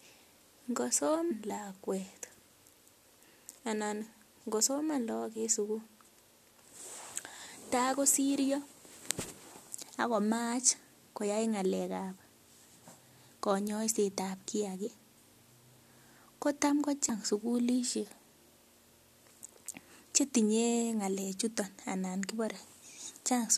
Ngosoman lakwet anan ngosoman look en sukul tai kosiryo akomach koyai ng'alek ab konyoiset ab kiagik ko tam ko chang sukulisiek chetinye ng'alek chuton anan kibore chang